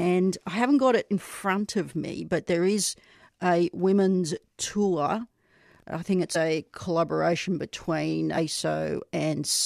And I haven't got it in front of me, but there is a women's tour. I think it's a collaboration between ASO and